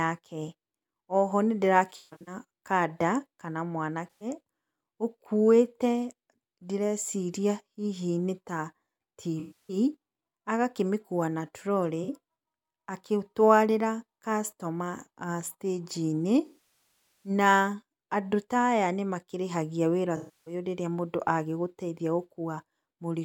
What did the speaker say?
yake, o ho nĩndĩrakĩona kanda kana mwanake ũkũĩte ndĩreciria hihi nĩ ta TV, agakĩmĩkua na trolley agĩtwarĩra customer a stage -inĩ na andũ taya nĩmakĩrĩhagia wĩra ũyũ rĩrĩa mũndũ agĩgũteithia gũkua mũrigo,